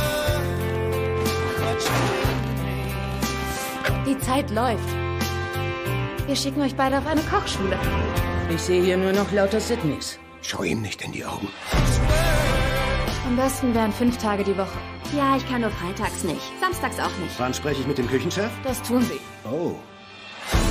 Die Zeit läuft. Wir schicken euch beide auf eine Kochschule. Ich sehe hier nur noch lauter Sydneys. Schau ihm nicht in die Augen. Am besten wären fünf Tage die Woche. Ja, ich kann nur freitags nicht. Samstags auch nicht. Wann spreche ich mit dem Küchenchef? Das tun sie. Oh.